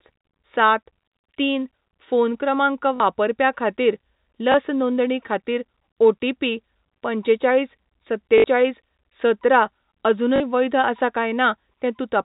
सात ,तीन ,फोन क्रमांक वापरप्या खातीर लस नोंदणी खातीर ओ.टि.पी. पंचेचाळीस सत्तेचाळीस सतरा अजूनय वैध आसा काय ना तें तूं